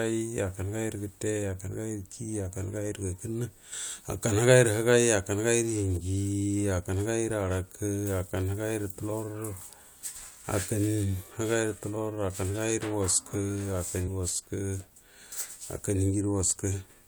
həgayyu gəte, hakan həgayyu kiyi hakan həgayyu gəakənma, hulan hə gayyau həgay, hakan haguu, hiejie, rə wəaskə, hakan